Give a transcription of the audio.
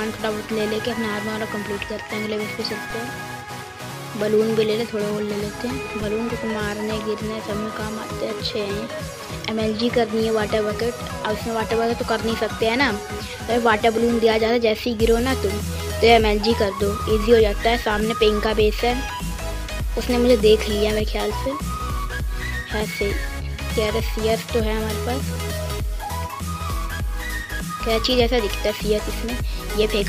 बहुत ले लेके अपना हाथ वाला कंप्लीट करते हैं अगले बेस पे चलते हैं बलून भी ले ले थोड़े बहुत ले लेते हैं बलून को मारने गिरने सब में काम आते हैं अच्छे हैं एम एल जी करनी है वाटर बकेट अब इसमें वाटर बकेट तो कर नहीं सकते हैं ना तो वाटर बलून दिया जाता है जैसे ही गिरो ना तुम तो एम एल जी कर दो ईजी हो जाता है सामने पिंक का बेस है उसने मुझे देख लिया मेरे ख्याल से है हाँ, सही यार सीएस तो, तो है हमारे पास कैची जैसा दिखता है सीएस इसमें ये फेंका